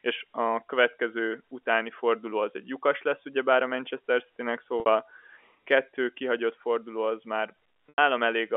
és a következő utáni forduló az egy lyukas lesz, ugyebár a Manchester City-nek, szóval kettő kihagyott forduló az már nálam elég